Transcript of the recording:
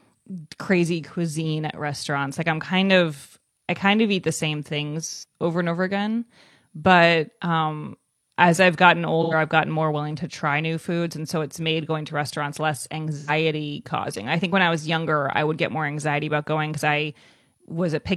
crazy cuisine at restaurants like i'm kind of i kind of eat the same things over and over again but um as I've gotten older, I've gotten more willing to try new foods. And so it's made going to restaurants less anxiety causing. I think when I was younger, I would get more anxiety about going because I was a picky